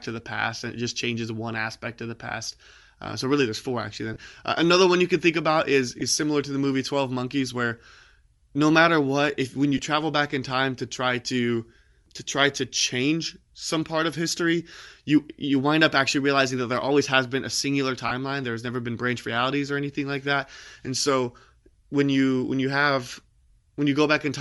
to the past and it just changes one aspect of the past. Uh, so really, there's four actually. Then uh, another one you can think about is is similar to the movie Twelve Monkeys, where no matter what, if when you travel back in time to try to to try to change some part of history, you you wind up actually realizing that there always has been a singular timeline. There's never been branch realities or anything like that. And so when you when you have when you go back in